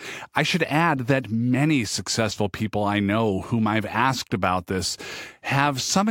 I should add that many successful people I know whom I've asked about this have some